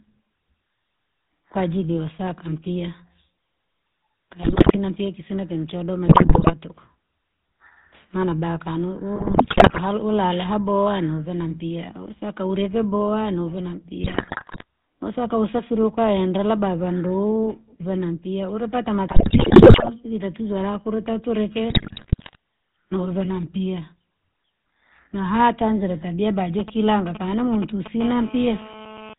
Kwajili wasaa kwa mpia, kanu sina, sina ka mpia ke ve domi se boha tuku. Mana baa kanu usa ka ulala e boha nuvena mpia. Usaka ureve boha une la mpia. Usaka usafiri ukaenda labda vendru vanu nampia. Urra pata matatizo, ilitatito rakutatuleke, nuve nampia. Nahatanzere tabia bajokilanga panamtusi sia nampia.